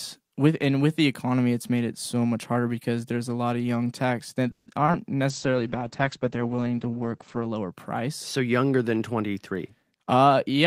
with and with the economy, it's made it so much harder because there's a lot of young techs that aren't necessarily bad techs, but they're willing to work for a lower price. So younger than 23. Uh, yeah.